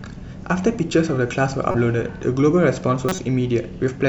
after pictures of the class were uploaded the global response immediate with